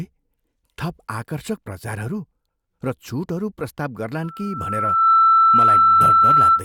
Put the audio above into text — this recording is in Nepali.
थप आकर्षक प्रचारहरू र छुटहरू प्रस्ताव गर्लान् कि भनेर मलाई डर डर लाग्दै